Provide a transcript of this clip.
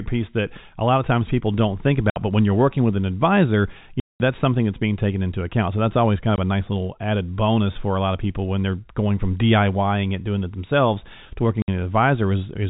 piece that a lot of times people don't think about. But when you're working with an advisor, you that's something that's being taken into account. So that's always kind of a nice little added bonus for a lot of people when they're going from DIYing it, doing it themselves, to working in an advisor is, is